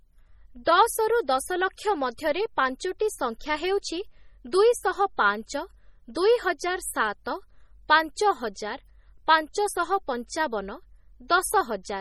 ଦଶରୁ ଦଶଲକ୍ଷ ମଧ୍ୟରେ ପଞ୍ଚୋଟି ସଂଖ୍ୟା ହେଉଛି, ଦୁଇଶହ ପାଞ୍ଚ, ଦୁଇହଜାର ସାତ, ପାଞ୍ଚହଜାର, ପାଞ୍ଚଶହ ପଞ୍ଚାବନ, ଦଶ ହଜାର